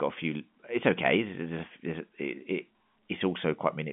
got a few. It's okay. It's, it's, it's, it, it's also quite manipulative